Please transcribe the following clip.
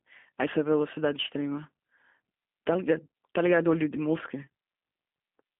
a essa velocidade extrema. Tá ligado? Tá ligado o olho de mosca?